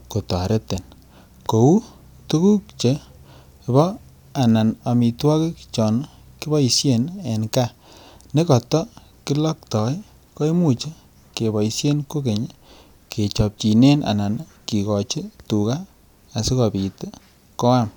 kotoretin kou tuguk chebo anan amitwogik chon kiboisien en gaa nekatokilokto koimuch keboisien kogeny kigochi tuga asi. koam